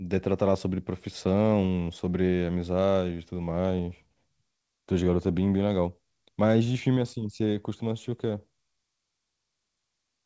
Daí trata lá sobre profissão, sobre amizade e tudo mais. Dois garotos é bem, bem legal. Mas de filme, assim, você costuma assistir o quê?